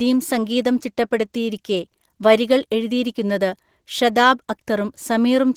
നദീം സംഗീതം ചിട്ടപ്പെടുത്തിയിരിക്കെ, വരികൾ എഴുതിയിരിക്കുന്നത് ഷദാബ് അക്തറും സമീറും